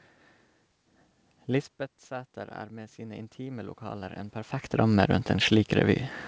Lisbetsæter er med sine intime lokaler en perfekt ramme rundt en slik revy.